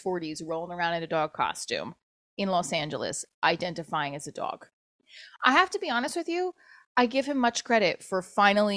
40s rolling around in a dog costume in Los Angeles identifying as a dog. I have to be honest with you, I give him much credit for finally